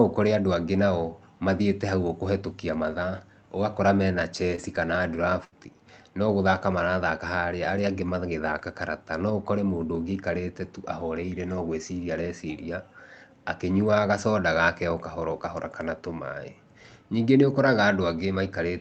ũkore andũ aingĩ nao mathiĩte hau kũhetũkia mathaa ũgakora mena chase kana draft no gũthaka marathaka harĩa rĩrĩa angĩ harĩa marathaka karata, no ũkore mũndũ ũngĩ aikarĩte tu ahoreire no gwĩciria areciria akĩnyuaga gasoda gake o kahora o kahora kana tũma, ningĩ nĩ ũkoraga andũ angĩ maikarĩte